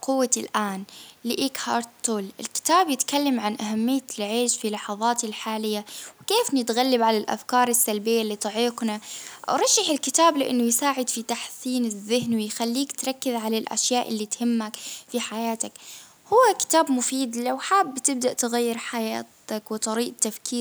قوتي الأن الكتاب يتكلم عن أهمية العيش في لحظاتي الحالية، كيف نتغلب على الأفكار السلبية اللي تعيقنا؟ أرشح الكتاب لإنه يساعد في تحسين الذهن ويخليك تركز على الأشياء اللي تهمك في حياتك ،كتاب مفيد لو حابب تبدأ تغير حياتك، وطريقة تفكيرك